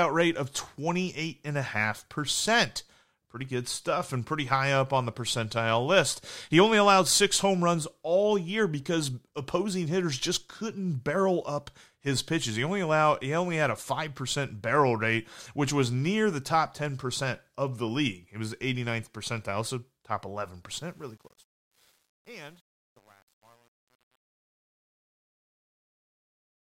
rate of 28.5% pretty good stuff and pretty high up on the percentile list. He only allowed six home runs all year because opposing hitters just couldn't barrel up his pitches. He only allowed he only had a 5% barrel rate, which was near the top 10% of the league. It was 89th percentile, so top 11%, really close. And the last Marlin to win a rookie of the year award was a pitcher, Jose